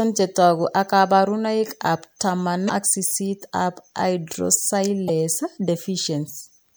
chetogu ak kaborunoik ab taman ak sisit ab hydroxylase deficiency